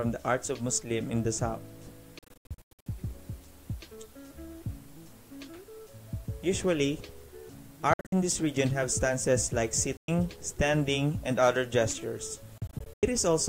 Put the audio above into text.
from the arts of Muslim in the south. Usually, art in this region have stances like sitting, standing, and other gestures. It is also